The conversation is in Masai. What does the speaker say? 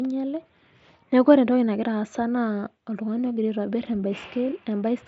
kinyiele neeku ore entoki nagira aas naa oltungani ogira aitobir ebaiskil